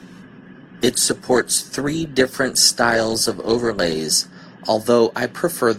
It supports three different styles of overlays, although I prefer